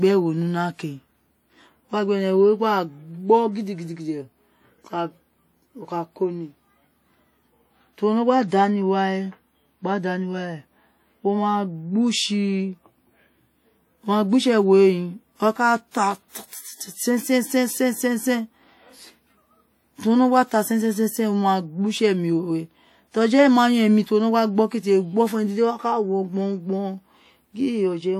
gbé ẹwo ni una kéé wo gba gbe ewo wé ni una o gba gbo wo ka ko ni ti wo nọ gba dáà ni wa wé gba dáà ni wa wé wo ma gbusi wo ma gbusi ẹwó we in di uwo ka da ti wo no gba ta wo ma gbusé emi wé ti ojo ma yon mi emi ti wo nọ gba gbo kuti wé ugbọfun rẹ wa ka wọ gbọrọn gin ọjẹ wi